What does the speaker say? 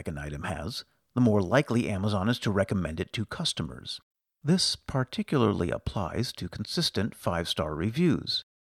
an item has, the more likely Amazon is to recommend it to customers. This particularly applies to consistent five star reviews.